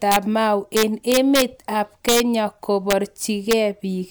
Mau en emet ap Kenya kobirchige piik?